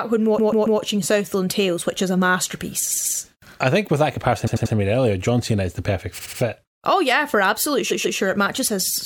when watching Southland Tales, which is a masterpiece. I think with that comparison made earlier, John Cena is the perfect fit. Oh yeah, for absolute sure. It matches his